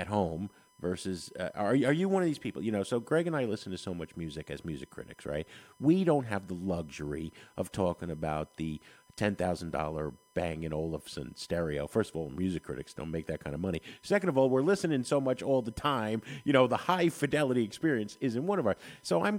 home versus uh, are, are you one of these people you know so greg and i listen to so much music as music critics right we don't have the luxury of talking about the $10,000 Bang & Olufsen stereo. First of all, music critics don't make that kind of money. Second of all, we're listening so much all the time, you know, the high fidelity experience isn't one of our. So I'm